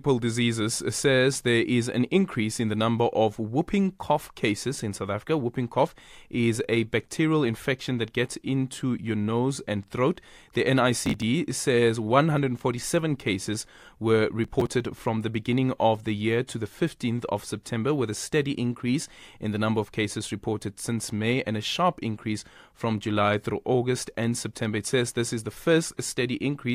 Diseases says there is an increase in the number of whooping cough cases in South Africa. Whooping cough is a bacterial infection that gets into your nose and throat. The NICD says 147 cases were reported from the beginning of the year to the 15th of September, with a steady increase in the number of cases reported since May and a sharp increase increase from July through August and September. It says this is the first steady increase